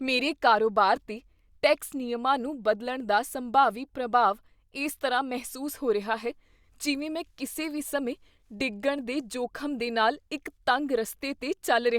ਮੇਰੇ ਕਾਰੋਬਾਰ 'ਤੇ ਟੈਕਸ ਨਿਯਮਾਂ ਨੂੰ ਬਦਲਣ ਦਾ ਸੰਭਾਵੀ ਪ੍ਰਭਾਵ ਇਸ ਤਰ੍ਹਾਂ ਮਹਿਸੂਸ ਹੋ ਰਿਹਾ ਹੈ ਜਿਵੇਂ ਮੈਂ ਕਿਸੇ ਵੀ ਸਮੇਂ ਡਿੱਗਣ ਦੇ ਜੋਖਮ ਦੇ ਨਾਲ ਇੱਕ ਤੰਗ ਰਸਤੇ 'ਤੇ ਚੱਲ